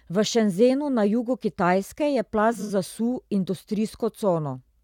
V Šenzenu na jugu Kitajske je plaz zasul industrijsko cono.